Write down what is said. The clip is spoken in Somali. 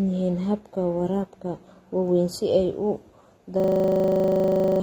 yihiin hababka waraabka waaweyn si ay u